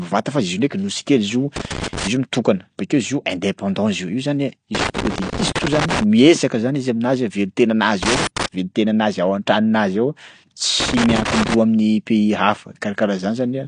bevata fa zio ndraiky nosy kely zio, izy io mitokana bakeo izy io indépendant zio, io zany e io zany tonga de izy to zany mihezaka zany izy aminazy havelon-tenanazy ao, havelon-tenanazy ao an-tranonazy ao, tsy miakin-doha amin'ny pays hafa karakaraha zany zany a